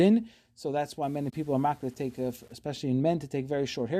din. So that's why many people are mocked to take, especially in men, to take very short